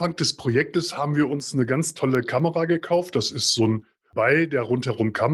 des Projektes haben wir uns eine ganz tolle Kamera gekauft. Das ist so ein weil der rundherum